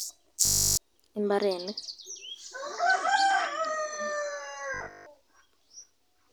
imbarenik